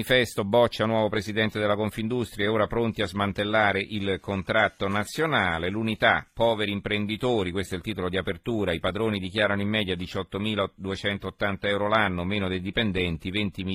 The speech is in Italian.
manifesto boccia nuovo presidente della Confindustria e ora pronti a smantellare il contratto nazionale. L'unità, poveri imprenditori, questo è il titolo di apertura, i padroni dichiarano in media 18.280 euro l'anno, meno dei dipendenti